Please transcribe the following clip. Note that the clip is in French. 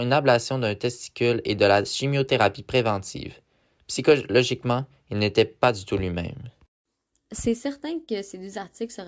une ablation d'un testicule et de la chimiothérapie préventive. Psychologiquement, il n'était pas du tout lui-même. C'est certain que ces deux articles se